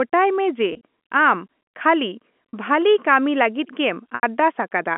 ᱜᱚᱴᱟᱭ ᱢᱮ ᱡᱮ ᱟᱢ ᱠᱷᱟᱹᱞᱤ ᱵᱷᱟᱞᱤ ᱠᱟᱹᱢᱤ ᱞᱟᱹᱜᱤᱫ ᱜᱮᱢ ᱟᱨᱫᱟᱥ ᱟᱠᱟᱫᱟ